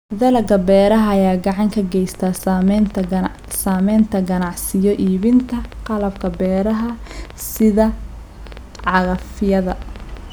Dalagga beeraha ayaa gacan ka geysta sameynta ganacsiyo iibinaya qalabka beeraha sida cagafyada.